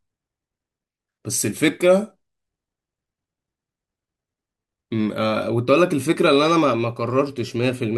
بس الفكره م- آه كنت اقول لك الفكره اللي انا ما ما قررتش 100%